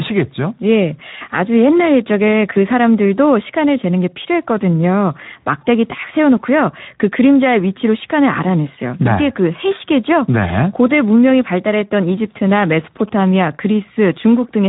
해시겠죠? 예. 아주 옛날 일적에 그 사람들도 시간을 재는 게 필요했거든요. 막대기 딱 세워놓고요. 그 그림자의 위치로 시간을 알아냈어요. 네. 이게 그 해시계죠? 네. 고대 문명이 발달했던 이집트나 메소포타미아, 그리스, 중국 등의